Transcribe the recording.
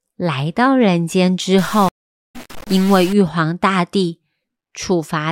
来到人间之后，因为玉皇大帝处罚